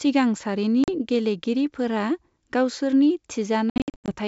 सिगां सारिनि गेलेगिरिफोरा गावसोरनि थिजानाय